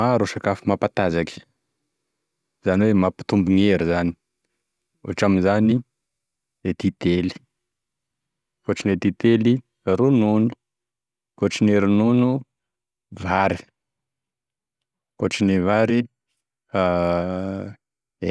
Maro e sakafo mampatazaky, izany hoe mampitombo gn'hery zany, ohatra amizany de titely, akoatrin'e titely ronono, akoatrin'e ronono vary, akoatrin'e vary